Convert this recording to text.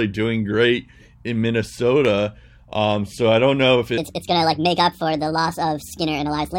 doing great in Minnesota. Um, so I don't know if it's it's gonna like make up for the loss of Skinner and Elias